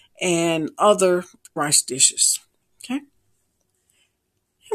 and other rice dishes. Okay.